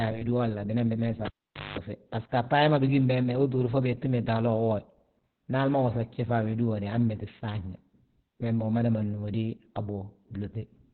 a wédi wolla, binan bi meesa a suufi. Basgo a bayi ma bigim bembe, uu ttúur fo bitti méti hala uwooye. Ndi hali ma wosa gjif, a wédi uwoda aa mméti fŧafñe, wembe wi mada ma númidi a bów blúŧi.